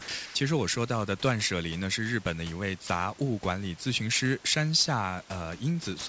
其实我说到的断舍离呢，是日本的一位杂物管理咨询师山下呃英子所